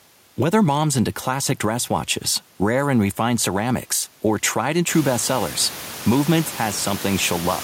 Whether mom's into classic dress watches, rare and refined ceramics, or tried and true bestsellers, Movement has something she'll love.